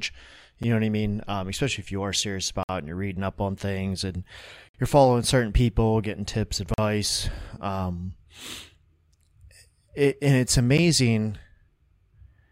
You know what I mean? Um, especially if you are serious about it, and you're reading up on things and you're following certain people, getting tips, advice. Um, it, and it's amazing